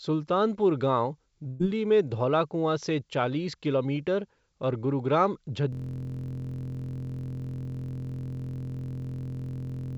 सुल्तानपुर गाँव दिल्ली में धौला कुआँ से चालीस किलोमीटर और गुरुग्राम झज्जर स्थित